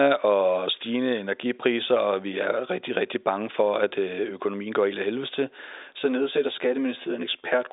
og stigende energipriser, og vi er rigtig, rigtig bange for, at øh, økonomien går i helvede til, så nedsætter Skatteministeriet en ekspertgruppe,